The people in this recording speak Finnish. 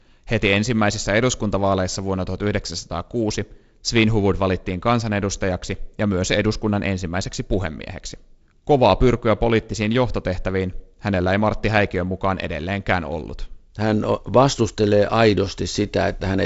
Heti ensimmäisissä eduskuntavaaleissa vuonna 1906 Svinhuvud valittiin kansanedustajaksi ja myös eduskunnan ensimmäiseksi puhemieheksi. Kovaa pyrkyä poliittisiin johtotehtäviin hänellä ei Martti Häikiön mukaan edelleenkään ollut. Hän vastustelee aidosti sitä, että hänet